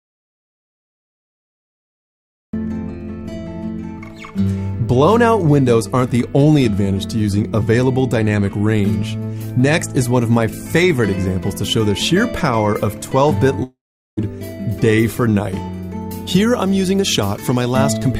Blown out windows aren't the only advantage to using available dynamic range. Next is one of my favorite examples to show the sheer power of 12-bit day for night. Here I'm using a shot from my last